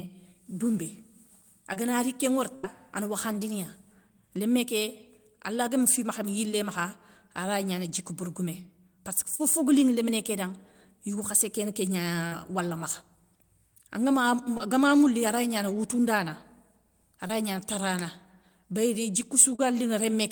doumbé, aganari kén ŋwori ta, ana wakhandiniya, lémé ké, allah gami fi makhmi yilémakha aray gnana djikou bourgoumé, passke fofogalinŋe léminé ké danŋ yougoukhassé kéni kéngna wala makha, angama gama mouli aray gnana woutoundana, aray gnana tarana béyli djikou sou ga linŋa rémé